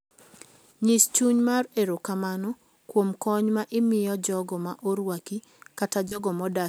Nyis chuny mar erokamano kuom kony ma imiyo jogo ma orwaki kata jogo modak